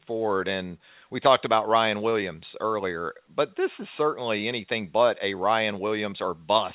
forward. And we talked about Ryan Williams earlier, but this is certainly anything but a Ryan Williams or bust